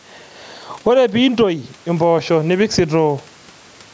Ore pee intoyie impoosho nipik sitoo